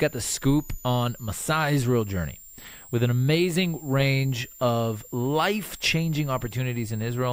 got the scoop on Masa Israel Journey. With an amazing range of life changing opportunities in Israel,